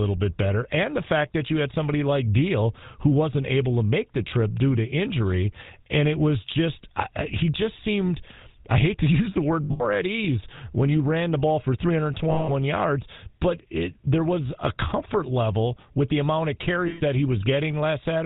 little bit better, and the fact that you had somebody like Deal who wasn't able to make the trip due to injury. And it was just, he just seemed. I hate to use the word more at ease when you ran the ball for 321 yards, but it there was a comfort level with the amount of carries that he was getting last